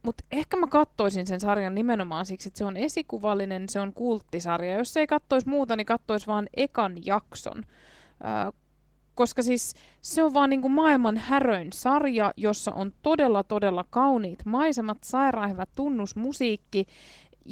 Mutta ehkä mä kattoisin sen sarjan nimenomaan siksi, että se on esikuvallinen, se on kulttisarja. Jos ei kattois muuta, niin kattois vaan ekan jakson. Öö, koska siis se on vaan niinku maailman häröin sarja, jossa on todella todella kauniit maisemat, sairaan hyvä tunnusmusiikki